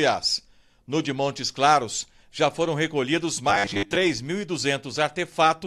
Goiás. No de Montes Claros, já foram recolhidos mais de 3.200 artefatos